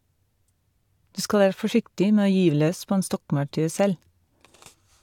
- Du skal være forsiktig med å gyve løs på en stokkmaurtue selv.